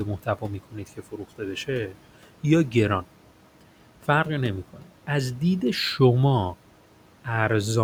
محتوا میکنید که فروخته بشه یا گران فرق نمیکنه از دید شما ارزان